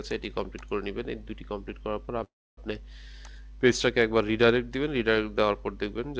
আছে এটি কমপ্লিট করে নেবেন এই দুটি কমপ্লিট করার পর আপনি পেজটাকে একবার রিডাইরেক্ট দিবেন রিডাইরেক্ট দেওয়ার পর দেখবেন যে